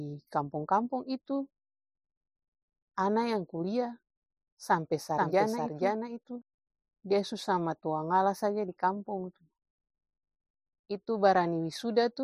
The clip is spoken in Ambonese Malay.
dikampong-kampong itu ana yang kulia sampe sarjana itu, dia su sama tuangala sa dikampong tuh. Itu barani wisuda tuh